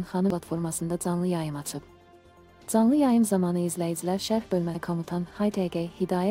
xanım platformasında canlı yayım açıb. Canlı yayım zamanı izləyicilər şərh bölməsindən komutan HTG Hidayət